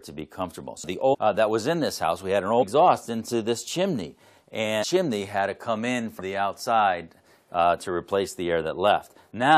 to be comfortable. So the old uh, that was in this house, we had an old exhaust into this chimney. And chimney had to come in from the outside uh, to replace the air that left. Now